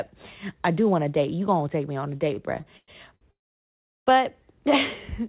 I do want a date. You gonna take me on a date, bruh. But